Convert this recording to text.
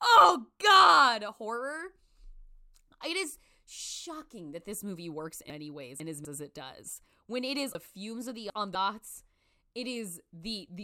oh god horror it is shocking that this movie works in as many ways as it does when it is on the fumes of the aughts it is the the